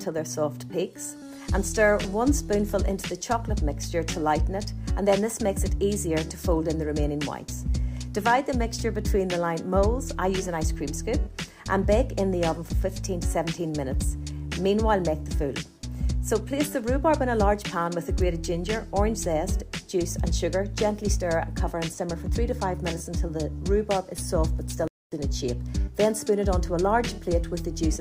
they're soft peaks and stir one spoonful into the chocolate mixture to lighten it, and then this makes it easier to fold in the remaining whites. Divide the mixture between the lined molds, I use an ice cream scoop, and bake in the oven for 15 to 17 minutes. Meanwhile, make the fool. So place the rhubarb in a large pan with the grated ginger, orange zest, juice and sugar, gently stir and cover and simmer for 3 to 5 minutes until the rhubarb is soft but still holding its shape. Then spoon it onto a large plate with the juices